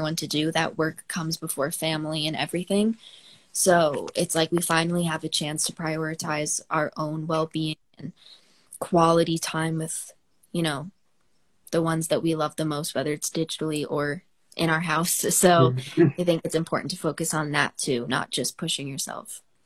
to do that work comes before family and everything so it's like we finally have a chance to prioritize our own well-being and quality time with you know the ones that we love the most whether it's digitally or in our house so i think it's important to focus on that too not just pushing yourself